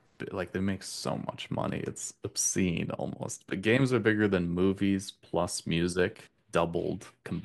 like they make so much money. It's obscene almost. But games are bigger than movies plus music doubled